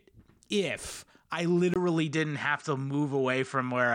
if. I literally didn't have to move away from where I